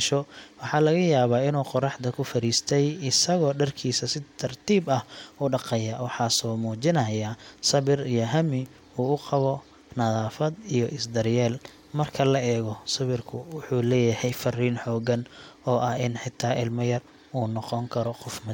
Waxaa laga yaabaa inuu qorraxda ku fadhiistay, isagoo dharkiisa si tartiib ah u dhaqaya, waxaasoo muujinaya sabir iyo hami uu u qabo nadaafad iyo is-daryeel. Marka la eego, sawirku wuxuu leeyahay farriin xooggan oo ah in xitaa ilma yar uu noqon karo qof